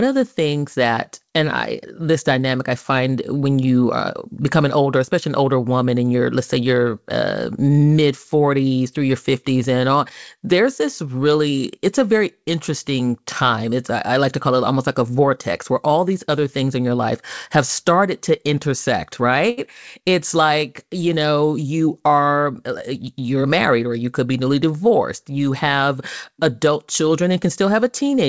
of the things that and I this dynamic I find when you uh, become an older, especially an older woman, and you're let's say you're uh, mid forties through your fifties and all. There's this really it's a very interesting time. It's I, I, like to call it almost like a vortex where all these other things in your life have started to intersect. Right? It's like you know you are uh, you're married or you could be newly divorced. You have adult children and can still have a teenager